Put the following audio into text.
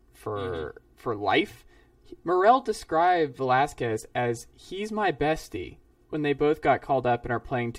for mm-hmm. for life. Morel described Velázquez as he's my bestie when they both got called up and are playing